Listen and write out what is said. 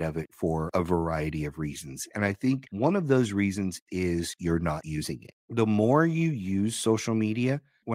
of it for a variety of reasons. And I think one of those reasons is you're not using it. The more you use social media, when